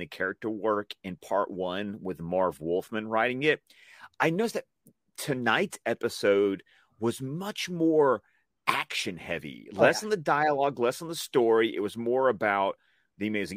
the character work in part one with Marv Wolfman writing it, I noticed that tonight's episode was much more action heavy, oh, less yeah. on the dialogue, less on the story. It was more about the amazing